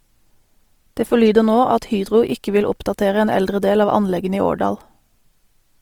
Det forlyder nå at Hydro ikke vil oppdatere en eldre del av anleggene i Årdal.